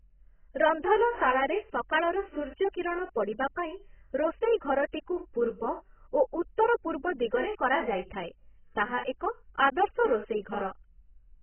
ରନ୍ଧନଶାଳାରେ ସକାଳର ସୂର୍ଯ୍ୟକିରଣ ପଡ଼ିବାପାଇଁ, ରୋଷେଇ ଘରଟିକୁ ପୂର୍ବ ଓ ଉତ୍ତରପୂର୍ବ ଦିଗରେ କରାଯାଇଥାଏ, ତାହା ଏକ ଆଦର୍ଶ ରୋଷେଇ ଘର ।